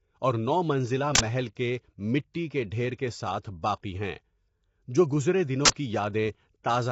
اور نو منزلہ محل کے مٹی کے ڈھیر کے ساتھ باقی ہیں، جو گزرے دنوں کی یادیں تازہ